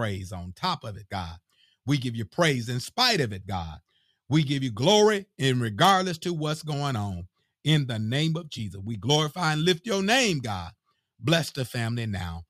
praise on top of it, God. We give you praise in spite of it, God. We give you glory in regardless to what's going on. In the name of Jesus, we glorify and lift your name, God. Bless the family now.